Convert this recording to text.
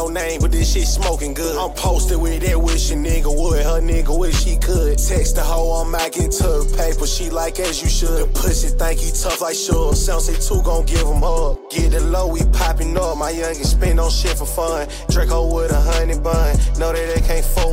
name, but this shit smoking good. I'm posted with that wishing nigga would. Her nigga wish she could. Text the hoe on my get to her paper, she like as you should. The pussy think he tough like sure, sounds it too gon' give them up? Get the low, we popping up. My youngin' spend on shit for fun. Draco with a honey bun. Know that they can't fuck